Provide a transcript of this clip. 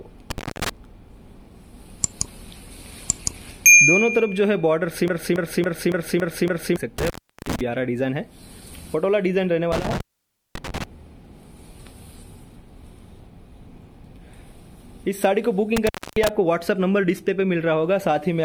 दोनों तरफ जो है बॉर्डर सिमिलर सकते प्यारा डिज़ाइन है पटोला डिज़ाइन रहने वाला इस साड़ी को बुकिंग आपको व्हाट्सअप नंबर डिस्प्ले पे मिल रहा होगा साथ ही में